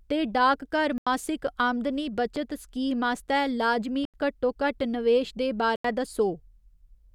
ते डाकघर मासिक आमदनी बचत स्कीम आस्तै लाजमी घट्टोघट्ट नवेश दे बारै दस्सो।